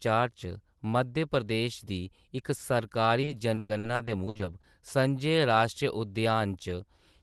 चार च मध्य प्रदेश दी इक सरकारी जनगणना दे मूजब, संजय राश्ट्री उद्यान च